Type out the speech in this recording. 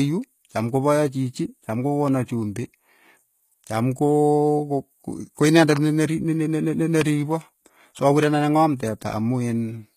yu, cham ko paya chiichi, cham ko kona chumbi, cham kooo ko- ko inendet ne- ne- ner ne riipo, so akuren ane ng'oom teta amu iin